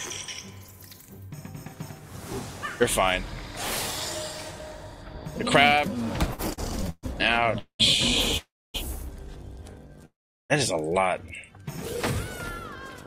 You're fine. The crab Ouch. That is a lot.